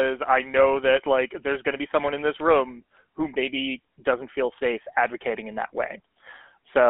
i know that like there's gonna be someone in this room who maybe doesn't feel safe advocating in that way